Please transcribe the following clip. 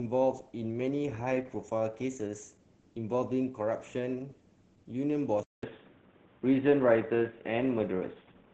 involved in many high profile cases involving corrupt union bosses prison rioters and murderers